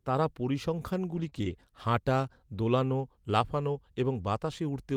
তারা পরিসংখ্যানগুলিকে হাঁটা, দোলানো, লাফানো এবং বাতাসে উড়তেও